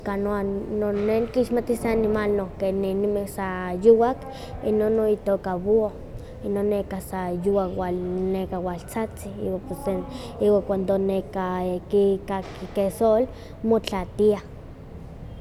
no ne nikixmati se animal ke nenemi sa yowan inon no itoka búho, inon neka sa yowak wal neka waltzatzi iwa pues iwa cuando neka ke kahki keh sol, motlaatiah.